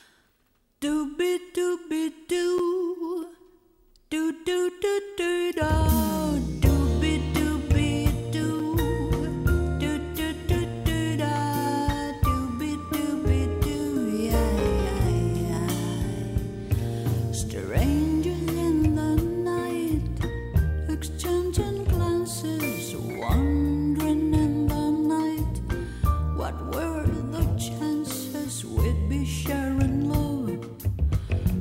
bit